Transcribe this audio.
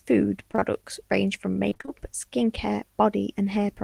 Food's products range from makeup, skin care, body and hair